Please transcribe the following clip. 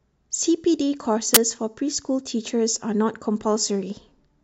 C P D courses for preschool teachers are not compulsory